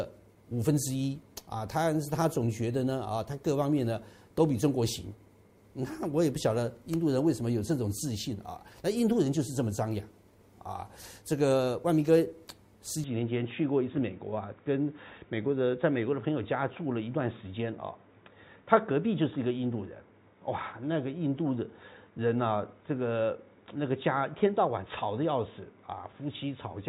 五分之一啊，他他总觉得呢啊，他各方面呢都比中国行。那我也不晓得印度人为什么有这种自信啊，那印度人就是这么张扬啊，这个万明哥。十几年前去过一次美国啊，跟美国的在美国的朋友家住了一段时间啊，他隔壁就是一个印度人，哇，那个印度的人呢，这个那个家一天到晚吵得要死啊，夫妻吵